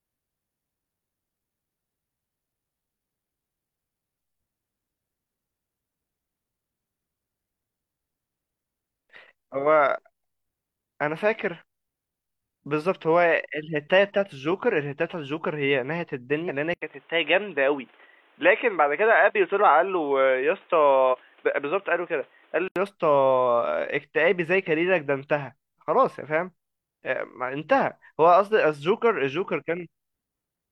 هو انا فاكر بالظبط هو الهتاية بتاعت الجوكر الهتاية بتاعت الجوكر هي نهت الدنيا لان هي كانت هتاية جامدة قوي لكن بعد كده ابي طلع قال له يا اسطى ب- بالظبط قال له كده قال له يا اسطى اكتئابي زي كاريرك ده انتهى خلاص يا فاهم آه، ما انتهى هو قصدي الجوكر الجوكر كان